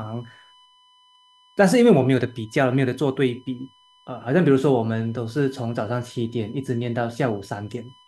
忙？但是因为我没有的比较，没有的做对比，呃，好像比如说我们都是从早上七点一直念到下午三点，